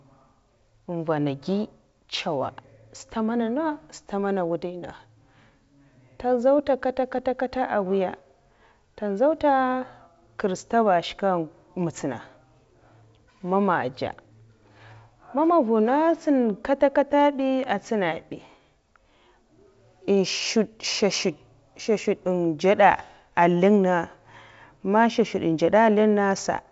Nmèna gi cèw stad mana nènga stad mana wudai nenga'ntè nzèy ta kata kata an nwiya ntè nzey ta nkera stad ba shke mutsina mama ndza mam ba man nzun èn tsina kata kata bi atsuna bi en shke nshonshuk'ndzawda azlin nenga man nshuwshud ndzuda azlin nenga asa